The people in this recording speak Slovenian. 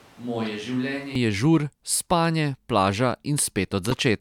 Moje življenje je žur, spanje, plaža in spet od začetka.